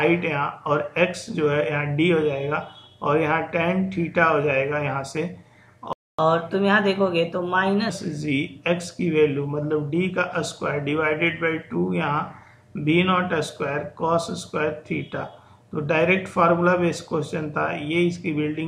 height यहाँ और x जो है यहाँ d हो जाएगा और यहाँ टेन थीटा हो जाएगा यहाँ से और तुम यहाँ देखोगे तो माइनस जी एक्स की वैल्यू मतलब डी का स्क्वायर डिवाइडेड बाई टू यहाँ b not square cos square theta तो डायरेक्ट फार्मूला बेस्ड क्वेश्चन था ये इसकी बिल्डिंग